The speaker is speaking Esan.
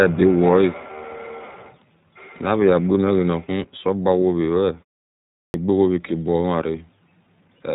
gawae nira yagiu nahi selebua worawe egawokabumara